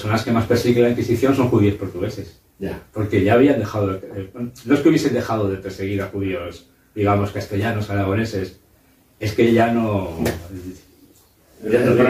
personas que más persiguen la Inquisición son judíos portugueses. Ya. Porque ya habían dejado, los que hubiesen dejado de perseguir a judíos, digamos, castellanos, aragoneses, es que ya no... el, problema,